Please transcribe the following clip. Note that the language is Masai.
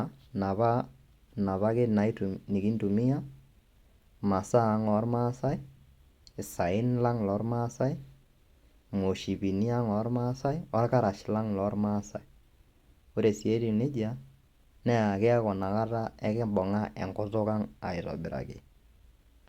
napa ake nikintumia imasaa ang ormaasae naitumia irmaasae orkarash lang lormaasai ore ake etiu nejia naa keeku inakata ekimbung'a enkutuk ang aitobiraki .